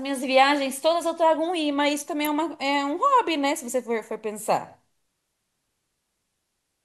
minhas viagens todas eu trago um imã. Isso também é, uma- é um hobby, né? Se você for, for pensar.